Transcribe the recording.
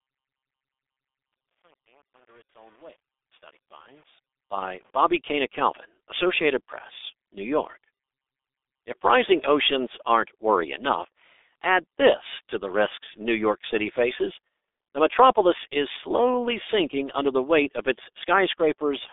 City is slowly sinking under its own weight, a study finds, by Bobby Caina Calvan, Associated Press, New York. If rising oceans aren't worry enough, add this to the risks New York City faces. The metropolis is slowly sinking under the weight of its skyscrapers,